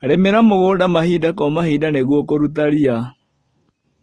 Rĩmira mũgunda mahinda kwa mahinda nĩguo kũruta ria.